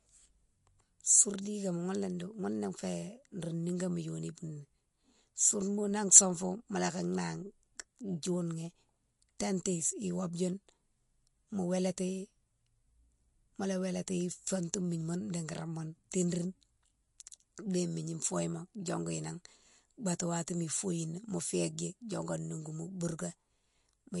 Soure dikema ghounné dimo, ghounne lé fé nro nigoma yoni, soure ma na sonfou mola ka naghe diounghi tindi iwobe younne mo wélatighi, mola wélatighi fountou migne mounne digrimoune tirine déye migni fouye ma diongou nan bété watima fouye ni fo féke dji diongou an nougouma bourké mo